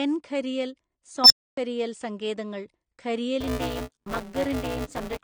കെൻ ഘരിയൽ, സോൺ ഘരിയൽ സങ്കേതങ്ങൾ ഘരിയലിന്റെയും മഗ്ഗറിന്റെയും